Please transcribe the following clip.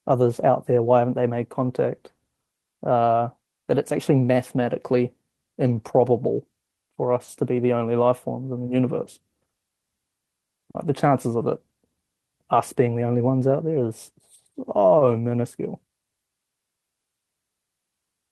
others out there, why haven't they made contact? Uh, that it's actually mathematically improbable for us to be the only life forms in the universe. Like the chances of it us being the only ones out there is so minuscule.